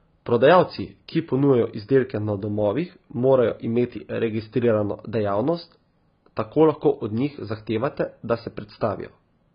Prodajalci, ki ponujajo izdelke na domovih, morajo imeti registrirano dejavnost, tako lahko od njih zahtevate, da se predstavijo.